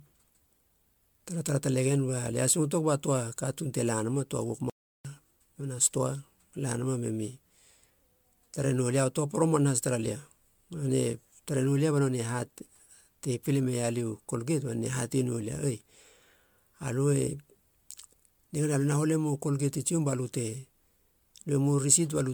taratara talegen balie asingotog ba toa katuun te lanama, a toa wokman nonei a stoa e lanama memi tare noulia. Tua poroman has tara lia, banonei tare noulia banonei hatei noulia, ei lui nigana alu na holemou kolget i tsiom ba lu te lue mou risit. Ba lu